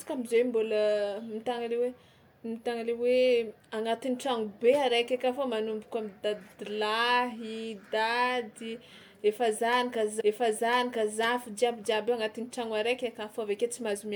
jusk'am'zay mbôla mitana le hoe mitana le hoe anatin'ny tragnobe araiky aka fao manomboko am'dadilahy, dady, efa zanaka, zafy jiabijiaby io agnatin'ny tragno araiky aka fô avy ake tsy mahazo